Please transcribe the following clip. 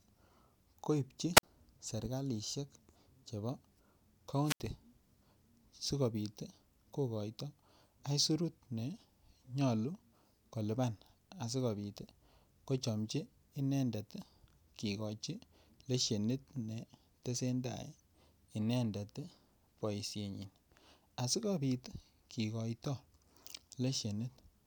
koipchi serkalishek chebo kounti sikopit ii kogoito aisurut ne nyoluu kolipan asikopit ii ko chomchi inendet ii kigochi leshenit ne tesentai inendet ii boishenyin, asikopit kigoito leshenit